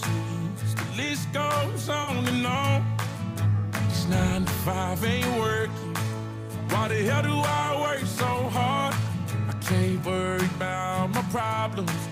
groceries, the list goes on and on. It's nine to five ain't working. Why the hell do I work so hard? I can't worry about my problems.